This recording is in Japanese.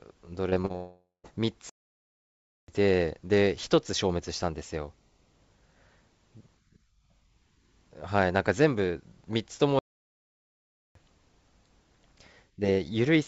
どれも、3つて、で、1つ消滅したんですよ。はい、なんか全部、3つともで、緩い